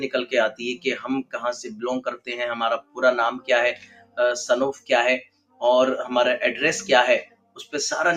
निकल के आती है कि हम कहाँ से बिलोंग करते हैं हमारा पूरा नाम क्या है सन ऑफ क्या है और हमारा एड्रेस क्या है उस पर सारा